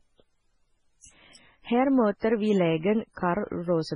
Her møter vi legen Carl